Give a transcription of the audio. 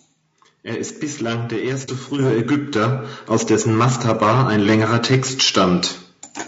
Er ist bislang der erste frühe Ägypter, aus dessen Mastaba ein längerer Text stammt.